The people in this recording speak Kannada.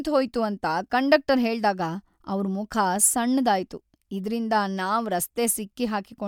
ಹೊಯ್ತು ಅಂತ ಕಂಡಕ್ಟರ್ ಹೇಳ್ದಾಗ ಅವ್ರ ಮುಖ ಸಣ್ಣದಾಯ್ತು, ಇದ್ರಿಂದ ನಾವ್ ರಸ್ತೆ ಸಿಕ್ಕಿ ಹಾಕಿಕೊಂಡೆವು.